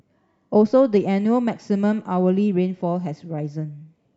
also the annual maximum hourly rainfall has risen